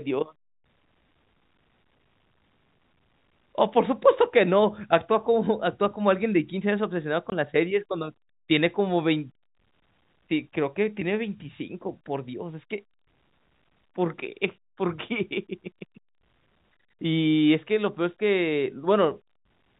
Dios. Oh, por supuesto que no, actúa como, actúa como alguien de 15 años obsesionado con las series cuando tiene como 20, creo que tiene veinticinco por Dios, es que ¿por qué? ¿Por qué? Y es que lo peor es que, bueno,